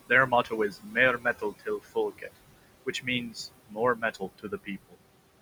Their motto is "Mer metal til folket", which means "More metal to the people".